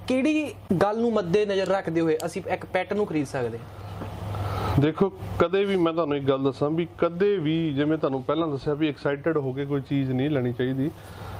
ਕਿਹੜੀ ਗੱਲ ਨੂੰ ਮੱਦੇ ਨਜ਼ਰ ਰੱਖਦੇ ਹੋਏ ਅਸੀਂ ਇੱਕ ਪੈਟ ਨੂੰ ਖਰੀਦ ਸਕਦੇ ਦੇਖੋ ਕਦੇ ਵੀ ਮੈਂ ਤੁਹਾਨੂੰ ਇੱਕ ਗੱਲ ਦੱਸਾਂ ਵੀ ਕਦੇ ਵੀ ਜਿਵੇਂ ਤੁਹਾਨੂੰ ਪਹਿਲਾਂ ਦੱਸਿਆ ਵੀ ਐਕਸਾਈਟਡ ਹੋ ਕੇ ਕੋਈ ਚੀਜ਼ ਨਹੀਂ ਲੈਣੀ ਚਾਹੀਦੀ